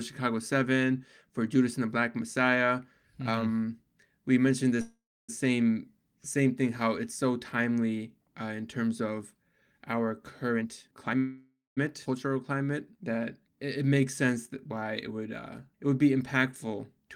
of Chicago Seven, for Judas and the Black Messiah, mm-hmm. um, we mentioned the same same thing. How it's so timely uh, in terms of our current climate, cultural climate, that it, it makes sense that why it would uh, it would be impactful